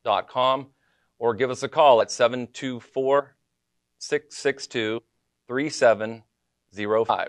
or give us a call at 724 662 3705.